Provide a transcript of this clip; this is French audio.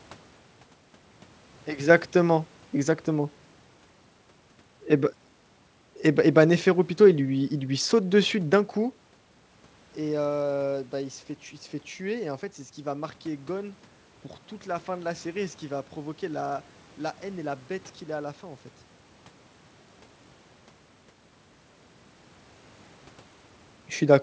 Exactement, exactement. Et ben, et ben, et ben Neferupito, il lui, il lui saute dessus d'un coup et euh, bah, il se fait, tu- il se fait tuer. Et en fait, c'est ce qui va marquer Gon pour toute la fin de la série et ce qui va provoquer la, la haine et la bête qu'il a à la fin, en fait. Je suis